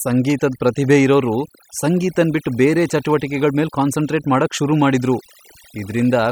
ಸಂಗೀತದ್ ಪ್ರತಿಭೆ ಇರೋರು ಸಂಗೀತನ್ ಬಿಟ್ ಬೇರೆ ಚಟುವಟಿಕೆಗಳ್ ಮೇಲ್ ಕಾನ್ಸನ್ಟ್ರೇಟ್ ಮಾಡಕ್ ಶುರು ಮಾಡಿದ್ರು, ಇದ್ರಿಂದ